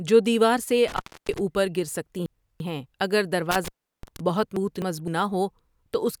جو دیوار سے اوپرگر سکتی ہیں اگر دروازہ بہت مضبوط نہ ہو تو اس